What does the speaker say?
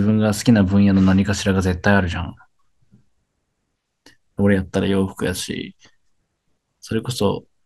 分が好きな分野の何かしらが絶対あるじゃん。俺やったら洋服やし、それこそ、